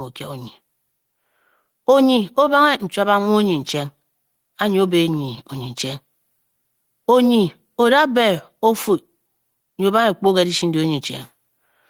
mu o-kya onet. Onyi o-bange, Nchwabang mu onyincheng Anyi i o-be e ba nyii onyincheng onyi odabe o-fu, nyi o-ba nghe ekpu ke dyishi ndyi onyincheng.